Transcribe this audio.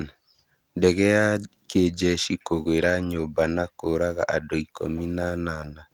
Ndege ya kijeshi kũgwĩra nyũmba na kũraga andũ ikũmi na anana